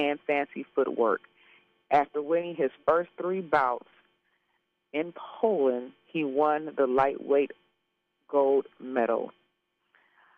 and fancy footwork. After winning his first three bouts in Poland, he won the lightweight gold medal.